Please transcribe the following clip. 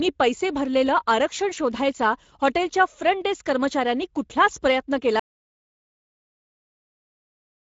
मी पैसे भरलेलं आरक्षण शोधायचा हॉटेलच्या फ्रंट डेस्क कर्मचाऱ्यांनी कुठलाच प्रयत्न केला